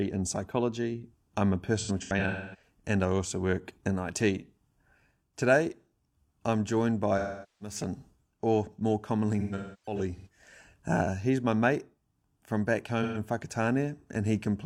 in psychology. I'm a personal trainer and I also work in IT. Today, I'm joined by Missen, or more commonly known as Ollie. Uh, he's my mate from back home in Whakatane and he completed